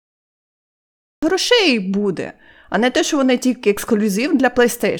плюс, грошей буде, а не те, що вони тільки ексклюзив для PlayStation.